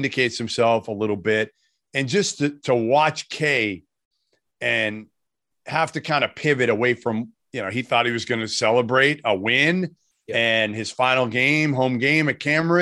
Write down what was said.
vindicates himself a little bit. And just to, to watch Kay and have to kind of pivot away from, you know, he thought he was going to celebrate a win and his final game, home game at Cameron